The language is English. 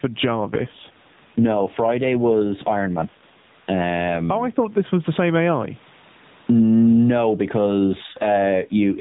for Jarvis. No, Friday was Iron Man. Um, oh, I thought this was the same AI. No, because uh, you